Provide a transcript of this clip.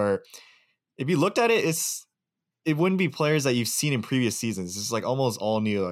where if you looked at it, it's it wouldn't be players that you've seen in previous seasons. It's like almost all new,